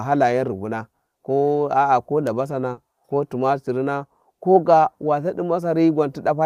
kala yan rusuna ko aa ko labasana ko tumakirina to ga wa lthad masari gwan ti dadaya